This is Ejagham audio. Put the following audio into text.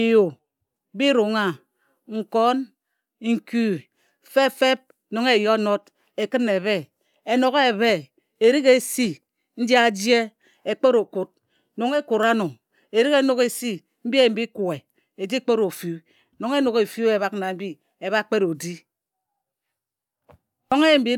Biyu Bu=irungha, Nkon, Nkui fep fep nong e yi o nok e kǝn e bhee e nok e bhe erik e si nji aje e kpet o kut. Nong e kura ano erik e nok e si mji eyim bi kue. E ji kpe o fuu nong e nok e fuu e bhak na mbi e bha kpet o di. Nong e yim bi